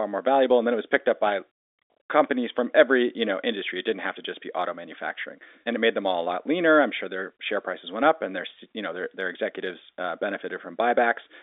more valuable, and then it was picked up by companies from every, you know, industry. It didn't have to just be auto manufacturing, and it made them all a lot leaner. I'm sure their share prices went up, and their, you know, their their executives uh, benefited from buybacks,